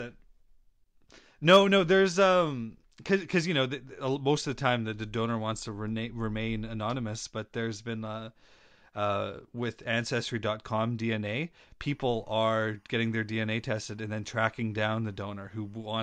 it. No, no, there's um because you know the, the, most of the time the, the donor wants to rena- remain anonymous but there's been uh, uh, with ancestry.com dna people are getting their dna tested and then tracking down the donor who wants